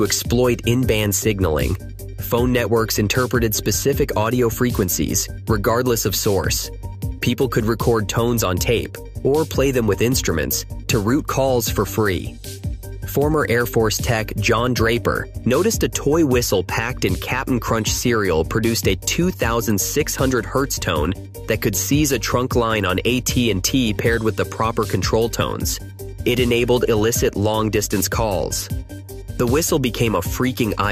exploit in band signaling. Phone networks interpreted specific audio frequencies, regardless of source. People could record tones on tape, or play them with instruments, to route calls for free former Air Force tech John Draper noticed a toy whistle packed in Cap'n Crunch cereal produced a 2,600 hertz tone that could seize a trunk line on AT&T paired with the proper control tones. It enabled illicit long-distance calls. The whistle became a phreaking